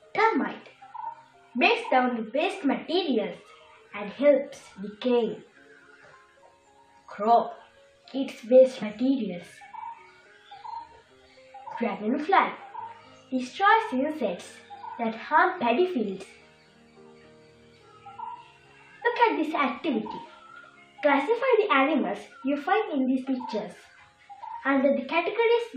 Termite breaks down the waste materials and helps decay crop its waste materials. Dragonfly destroys insects that harm paddy fields. Look at this activity. Classify the animals you find in these pictures under the categories